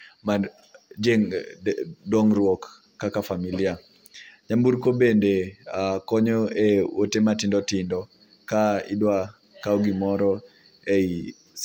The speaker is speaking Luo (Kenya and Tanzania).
mar dongruok kaka familia. Nyamburko bende konyo e ote matindo tindo ka idwa kao gimoro ei